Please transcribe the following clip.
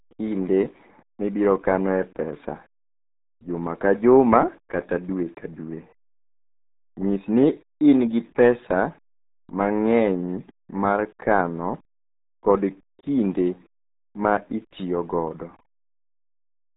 kinde mibiro kane pesa, juma ka juma kata dwe ka dwe. Nyisni in gi pesa[sc] mang'eny mar kano kod kinde ma itiyo godo,